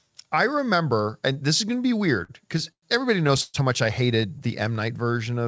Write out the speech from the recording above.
I remember, and this is going to be weird because everybody knows how much I hated the M Night version